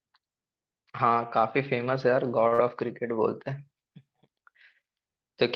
हाँ काफी फेमस है यार गॉड ऑफ क्रिकेट बोलते हैं तो